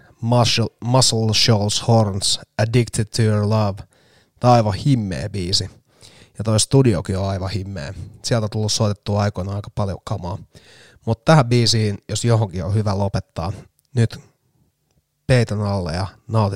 Muscle, Shoals Horns, Addicted to Your Love. Tämä on aivan himmeä biisi. Ja toi studiokin on aivan himmeä. Sieltä on tullut soitettua aikoina aika paljon kamaa. Mutta tähän biisiin, jos johonkin on hyvä lopettaa, nyt peiton alle ja